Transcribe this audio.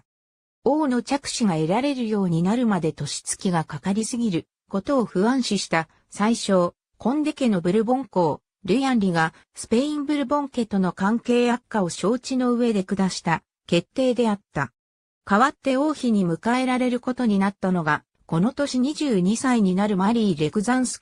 王の着手が得られるようになるまで年月がかかりすぎることを不安視した最小、コンデ家のブルボン公、ルイ・アンリがスペイン・ブルボン家との関係悪化を承知の上で下した決定であった。代わって王妃に迎えられることになったのが、この年22歳になるマリー・レグザンス